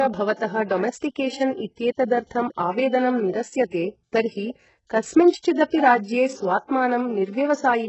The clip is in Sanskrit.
च भवतः डोमेस्टिकेशन् इत्येतदर्थम् आवेदनम् निरस्यते, तर्हि कस्मिँश्चिदपि राज्ये स्वात्मानं निर्व्यवसायिनं